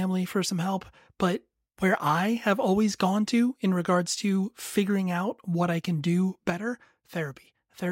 family for some help. But where I have always gone to in regards to figuring out what I can do better therapy. Therapy